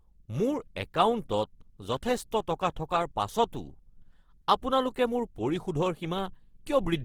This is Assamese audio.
মোৰ একাউণ্টত যথেষ্ট টকা থকাৰ পাছতো আপোনালোকে মোৰ পৰিশোধৰ সীমা কিয়